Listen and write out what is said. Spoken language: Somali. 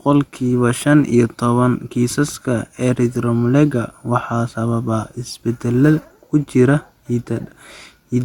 boqolkiba shan iyo toban kiisaska erythromelalgia waxaa sababa isbeddellada ku jira